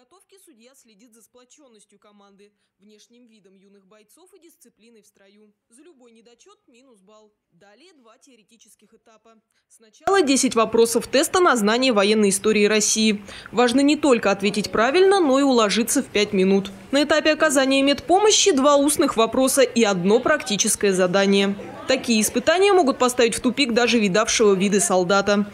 подготовки судья следит за сплоченностью команды, внешним видом юных бойцов и дисциплиной в строю. За любой недочет – минус балл. Далее два теоретических этапа. Сначала 10 вопросов теста на знание военной истории России. Важно не только ответить правильно, но и уложиться в 5 минут. На этапе оказания медпомощи два устных вопроса и одно практическое задание. Такие испытания могут поставить в тупик даже видавшего виды солдата.